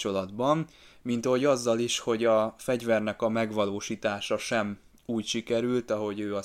kapcsolatban, mint ahogy azzal is, hogy a fegyvernek a megvalósítása sem úgy sikerült, ahogy ő